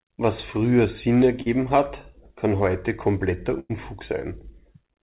Was früher Sinn ergeben hat, kann heute kompletter Unfug sein.